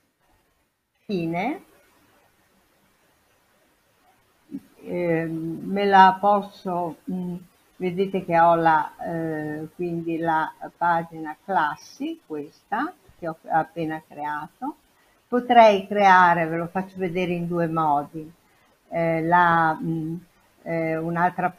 fine, eh, me la posso, mh, mm, vedete che ho la, eh, quindi la pagina classi, questa, che ho appena creato. Potrei creare, ve lo faccio vedere in due modi, eh, mm, eh, un'altra